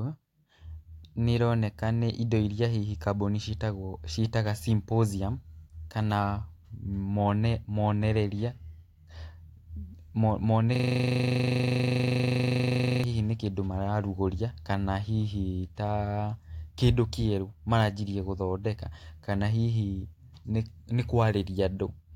ũyũ, nĩ ĩroneka nĩ indo iria hihi kambũni citagwo ciĩtaga symposium kana monereria hihi nĩ kĩndũ mararugũria kana hihi ta kĩndũ kĩerũ maranjirie gũthondeka, kana hihi nĩ kwarĩria andũ